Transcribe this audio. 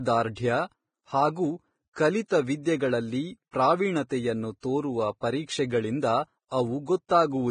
ದೇಹದಾರ್ಢ್ಯ ಹಾಗೂ ಕಲಿತ ವಿದ್ಯೆಗಳಲ್ಲಿ ಪ್ರಾವೀಣತೆಯನ್ನು ತೋರುವ ಪರೀಕ್ಷೆಗಳಿಂದ ಅವು ಗೊತ್ತಾಗುವುದಿಲ್ಲ